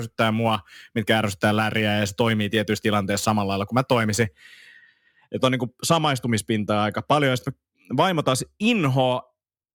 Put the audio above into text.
ärsyttää mua, mitkä ärsyttää läriä ja se toimii tietyissä tilanteissa samalla lailla kuin mä toimisin. Että on niin kuin samaistumispintaa aika paljon ja sitten vaimo taas inhoa